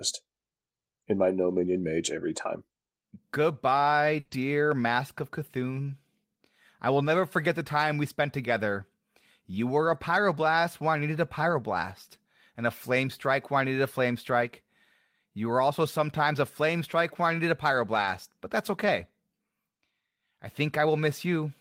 fittest. In my no minion mage every time. Goodbye, dear Mask of C'Thun. I will never forget the time we spent together. You were a pyroblast when I needed a pyroblast, and a flame strike when I needed a flame strike, you are also sometimes a flame strike when I needed a pyroblast, but that's okay. I think I will miss you